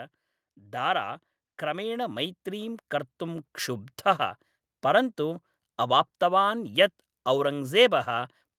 दारा क्रमेण मैत्रीं कर्तुं क्षुब्धः, परन्तु अवाप्तवान् यत् औरङ्गजेबः